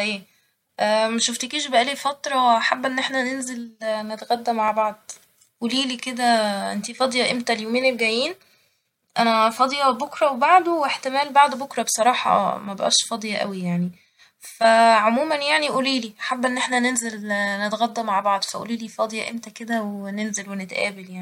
ايه ؟ مشفتكيش بقالي فترة حابه إن احنا ننزل نتغدى مع بعض ، قوليلي كده انتي فاضية امتى اليومين الجايين ، أنا فاضية بكره وبعده واحتمال بعد بكره بصراحة مبقاش فاضية أوي يعني فعموما يعني قوليلي ، حابه إن احنا ننزل نتغدى مع بعض فقوليلي فاضية امتى كده وننزل ونتقابل يعني